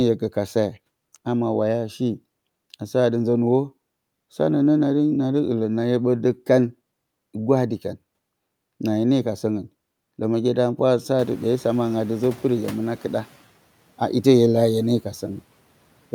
hye ɗif dɘ sea, ama a waya shi, a saa dɨ nzɨ nuwo sana nɘ nɘ na dɨ hɨlɘ na iye b0ɘ kan gwadi kan na hyne ka sɘgɨn lɘmɘge da hɘmɘnpwa a saa tɨ b0e saa mangɨn zɘ pɨrɘ hye mɨna kɨɗa a ite hye leyɘ adɨ hyne kan sɘngɨn